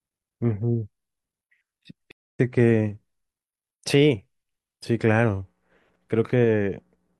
ujú. Fíjate que sí, sí, claro. Creo que